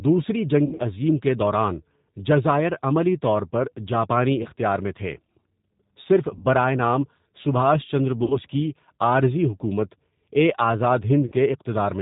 دوسری جنگ عظیم کے دوران، جزائر عملی طور پر جاپانی اختيار میں تھے، صرف برائے نام سبھاش چندر بوس کی آرزی حکومت اے آزاد ہند کے اِقتَدارمیں